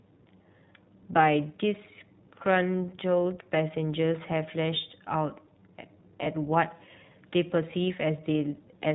by disgruntled passengers have lashed out at what they perceived as the as